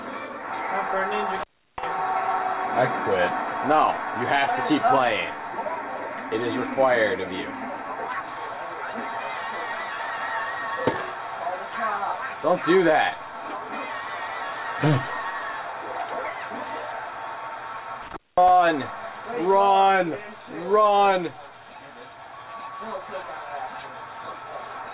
for a ninja I quit. No, you have to keep playing. It is required of you. Don't do that. run! Run! Run!